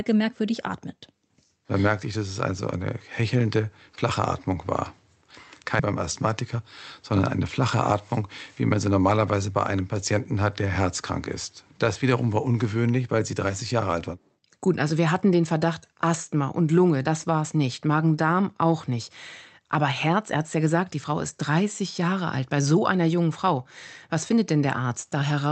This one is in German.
merkwürdig atmet. Da merkte ich, dass es also eine hechelnde, flache Atmung war keine beim Asthmatiker, sondern eine flache Atmung, wie man sie normalerweise bei einem Patienten hat, der herzkrank ist. Das wiederum war ungewöhnlich, weil sie 30 Jahre alt war. Gut, also wir hatten den Verdacht Asthma und Lunge, das war es nicht, Magen-Darm auch nicht. Aber Herz, er hat ja gesagt, die Frau ist 30 Jahre alt, bei so einer jungen Frau. Was findet denn der Arzt da